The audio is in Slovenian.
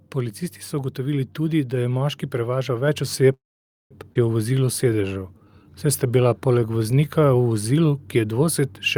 Policisti so ugotovili tudi, da je moški prevažal več oseb, je v vozilu sedežev, saj sta bila poleg voznika v vozilu, ki je dvosed,